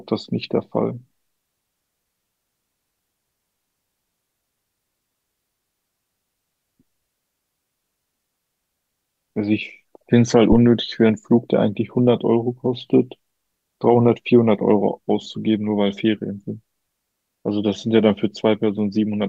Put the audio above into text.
das ist nicht der Fall. Also ich finde es halt unnötig für einen Flug, der eigentlich 100 Euro kostet, 300, 400 Euro auszugeben, nur weil Ferien sind. Also das sind ja dann für zwei Personen 700,